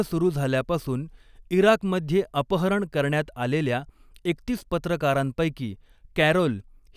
सुरू झाल्यापासून इराकमध्ये अपहरण करण्यात आलेल्या एकतीस पत्रकारांपैकी, कॅरोल